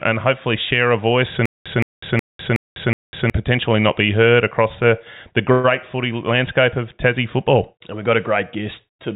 and hopefully share a voice and, potentially not be heard across the, the great footy landscape of Tassie football. And we've got a great guest to